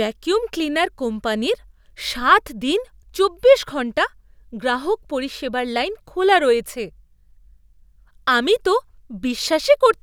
vacuum cleaner কোম্পানির সাত দিন চব্বিশ ঘণ্টা গ্রাহক পরিষেবার লাইন খোলা রয়েছে আমি তো বিশ্বাসই করতে